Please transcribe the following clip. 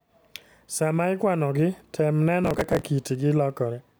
Sama ikwanogi, tem neno kaka kitgi lokore.